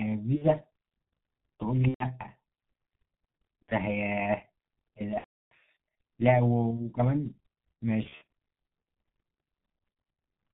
فيزا تقول لي لا لا هي للاسف لا و- وكمان ماشي